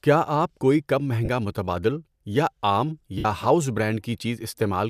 کیا آپ کوئی کم مہنگا متبادل یا عام یا ہاؤز برانڈ کی چیز استعمال